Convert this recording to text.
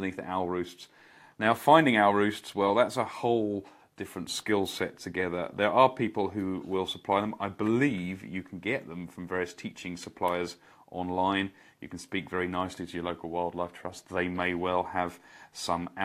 the owl roosts now, finding owl roosts, well, that's a whole different skill set together. There are people who will supply them. I believe you can get them from various teaching suppliers online. You can speak very nicely to your local wildlife trust. They may well have some